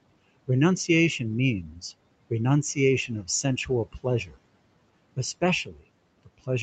Renunciation means renunciation of sensual pleasure, especially the pleasure